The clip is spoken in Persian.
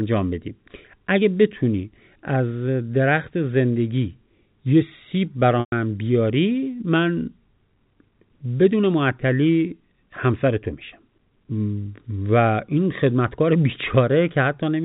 انجام بدیم اگه بتونی از درخت زندگی یه سیب برا من بیاری من بدون معطلی همسر تو میشم و این خدمتکار بیچاره که حتی